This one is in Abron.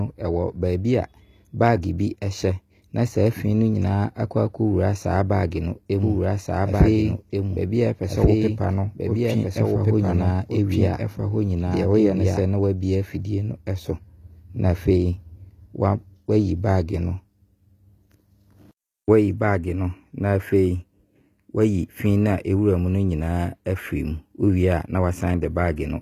no ɛwɔ baabi a bag bi ɛhyɛ na saa fii no nyinaa no aɔk akɔwura saa bag no mu. Afei baabi a wo pɛ sɛ wo pepa no wo twe fa hɔ nyinaa wie a deɛ wo yɛ ne sɛ na w'abue afidie no so. Na afei wayi bag no, wayi bag no, na afei wayi fii no a ɛwura mu no nyinaa afiri mu. Wo wei a na wo asane de bag no